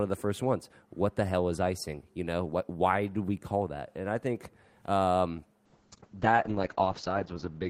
of the first ones. What the hell is icing? You know, what? Why do we call that? And I think um, that and like offsides was a big